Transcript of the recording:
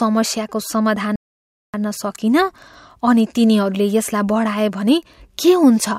समस्याको समाधान पार्न सकिनँ अनि तिनीहरूले यसलाई बढाए भने के हुन्छ?